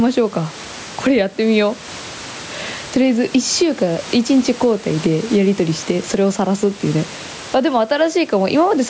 ましょうかこれやってみようとりあえず一週間一日交代でやり取りしてそれを晒すっていうねあでも新しいかも今まで